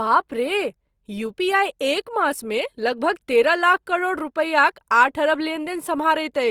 बाप रे! यूपीआई एक मासमे लगभग तेरह लाख करोड़ रुपयाक आठ अरब लेनदेन सम्हारैत अछि